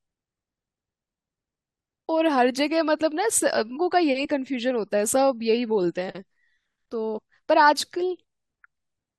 और हर जगह मतलब ना स- अम, लोगों का यही कंफ्यूजन होता है सब यही बोलते हैं तो पर आजकल